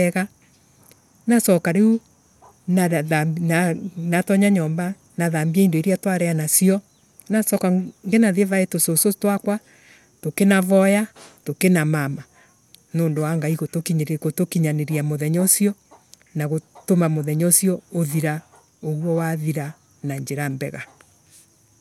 wega nginasoka riu natonya nyomba nathambia indo iria twaria nasio nginasoka nginathie vai fususu fwakwa tukinavoya tukinamama nontu wa ngai gutukinyira muthenya usio na gutuma muthenya usio uthira ukorwe wathira na njira mbega.